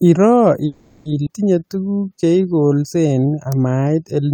Iroo ile itinye tuguk che ikolsee amait EL